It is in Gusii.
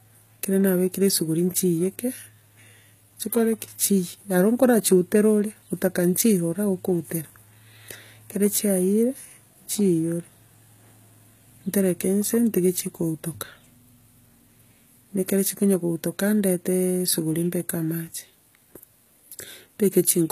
ekero nabekire esuguri nchiiyeke, nkore ki? Chiyie. Aro nkorachirutera ore, ogotaka nchirora okoutera, ekero chiayire, nchiiyore. Ntereke inse, ntige chigoutoka, nekero chikona koutoka, ndete esuguri mbeke amache, mbeke chinko